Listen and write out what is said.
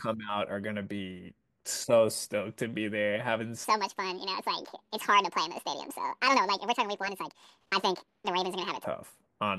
come out are gonna be so stoked to be there, having so much fun. You know, it's like it's hard to play in those stadiums. So I don't know. Like if we're talking week one, it's like I think the Ravens are gonna have it tough,